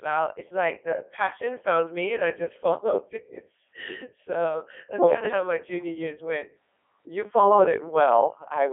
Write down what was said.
about. It's like the passion found me and I just followed it. So that's well, kind of how my junior years went you followed it well i